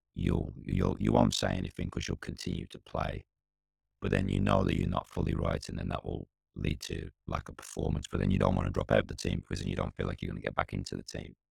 you'll you'll you won't say anything because you'll continue to play, but then you know that you're not fully right, and then that will lead to lack of performance. But then you don't want to drop out the team because then you don't feel like you're going to get back into the team.